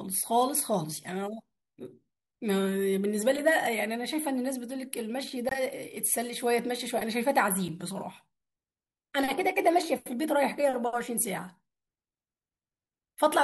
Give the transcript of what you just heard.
خالص خالص خالص يعني أنا ما- بالنسبة لي ده يعني أنا شايفة إن الناس بتقولك المشي ده اتسلي شوية تمشي شوية أنا شايفاه تعذيب بصراحة أنا كده كده ماشية في البيت رايح جاي 24 ساعة فأطلع